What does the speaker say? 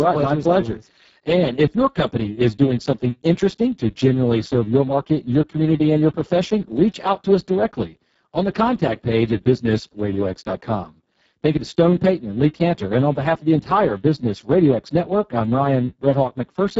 right, pleasure my pleasure. And if your company is doing something interesting to genuinely serve your market, your community, and your profession, reach out to us directly on the contact page at businessradiox.com. Thank you to Stone Payton and Lee Kantor. And on behalf of the entire Business Radio X network, I'm Ryan Redhawk McPherson.